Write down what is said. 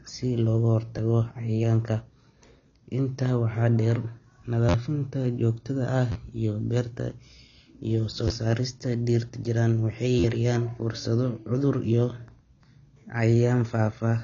si looga hortago cayayaanka. Intaa waxaa dheer, nadaafadda joogtada ah ee beerta iyo soosaarista dhirta jirran waxay yareeyaan fursado cudurrada iyo cayayaanka faafa.